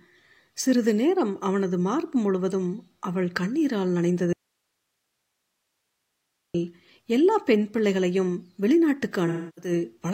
சிறிது நேரம் அவனது மார்க் முழுவதும் அவள் கண்ணீரால் நனைந்தது எல்லா பெண் பிள்ளைகளையும் வெளிநாட்டுக்கு